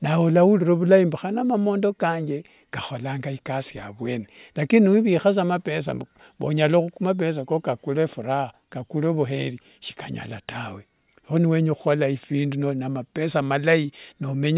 nawe olaurira vulai mbu khane mamondo kange kakholanga ikasi avwene lakini niwivukha saa mapesa ko kakule furaha kakule vukheri shikanyala taawe kho niwenya khukhola phindu nori na mapesa malai nomenye